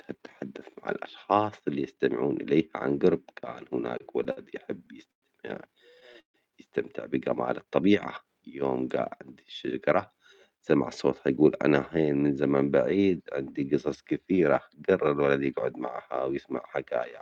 التحدث مع الأشخاص اللي يستمعون إليها عن جرب، كان هناك ولد يستمع يستمتع بجمال الطبيعة، يوم جه عند الشجرة سمع صوتها يجول أنا هين من زمان بعيد عندي قصص كتيرة جرر الولد يجعد معها ويسمع حكايا